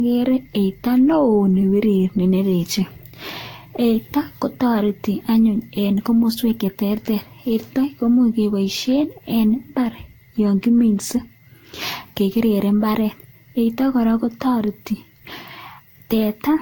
koagere eito non nebirir nenereche eito kotareti anyun en kamaswek cheterter komuch kebaishen en imbar yangiminse kekerere imbaret eito koraa kotareti teta